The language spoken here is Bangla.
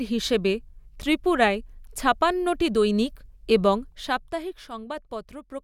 হিসেবে, ত্রিপুরায় ছাপান্নটি দৈনিক এবং সাপ্তাহিক সংবাদপত্র